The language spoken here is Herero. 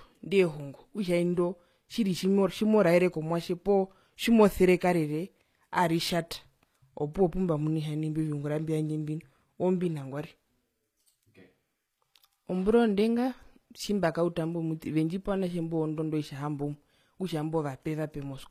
ondehongo okutja indo tjimoraere komwatje poo tjimoserekarere aaritjata opuwo opumbamwina kutja nai oviungura imbio vyandje mbi nu oombi nangwari. Ombura ondenga tjimbakauta imbo mitiri vendjipa ovanatje imbo wondondo oitjahamboumwe okutja imbo vape vape moskole